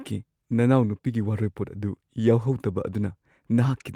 ꯅꯅꯥꯎꯅꯨꯄꯤꯒꯤ ꯋꯥꯔꯣꯏꯄꯣꯠ ꯑꯗꯨ ꯌꯥꯎꯍꯧꯗꯕ ꯑꯗꯨꯅ ꯅꯍꯥꯛꯀꯤꯗꯃꯛ